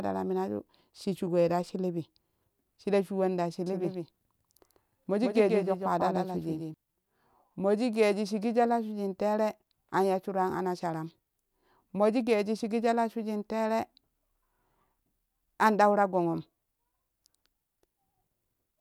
ta minaju shi shugoi ta shilibi shi ta shuwoni ta shilibi moji geeji shik kpaada la shwijiim moji geeji shiki, sha la shwijin tere an ya shuran anasaram moji geeji shiƙi sha la shwijin tere an ɗau ta gongom